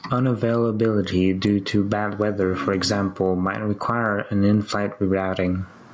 Unavailability due to bad weather, for example, might require an inflight rerouting.